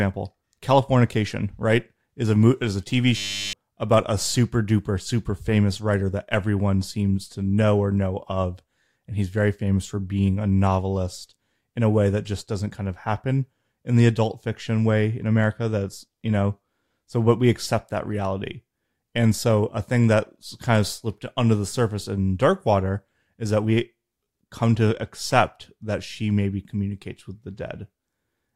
example. Californication, right, is a mo- is a TV about a super duper super famous writer that everyone seems to know or know of, and he's very famous for being a novelist in a way that just doesn't kind of happen in the adult fiction way in America. That's you know, so what we accept that reality and so a thing that kind of slipped under the surface in Darkwater is that we come to accept that she maybe communicates with the dead.